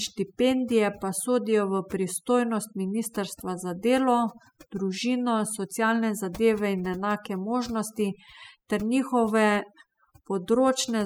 štipendije pa sodijo v pristojnost ministrstva za delo, družino, socialne zadeve in enake možnosti ter njihove področne